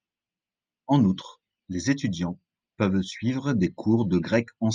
En outre, les étudiants peuvent suivre des cours de grec